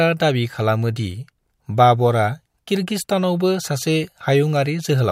दाबि खालामोदि बाबरआ किर्गिस्तानावबो सासे हायुंआरि